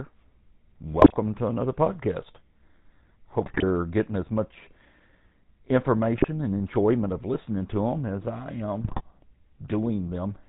Welcome to another podcast. Hope you're getting as much information and enjoyment of listening to them as I am doing them,